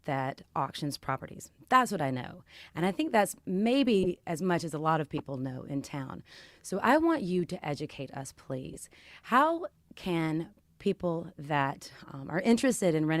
that auctions properties. That's what I know. And I think that's maybe as much as a lot of people know in town. So, I want you to educate us, please. How can people that um, are interested in